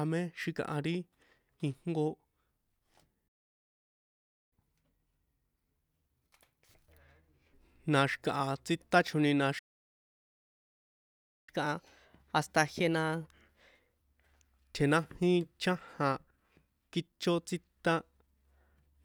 mé xi̱kaha ri ijnko na xikaha ri tsítachoni hasta ijiena tjenájín chajan tsítan